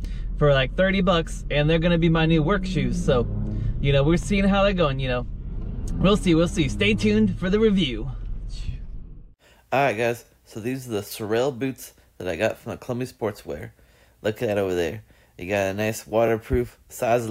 for like 30 bucks. And they're going to be my new work shoes. So, you know, we're seeing how they're going, you know. We'll see, we'll see. Stay tuned for the review. Alright guys, so these are the Sorel boots that I got from the Columbia Sportswear. Look at that over there. You got a nice waterproof size